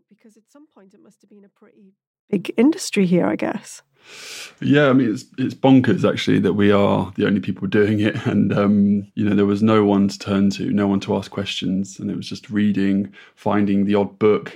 big industry here, I guess. Yeah, I mean it's it's bonkers actually that we are the only people doing it, and um, you know there was no one to turn to, no one to ask questions, and it was just reading, finding the odd book,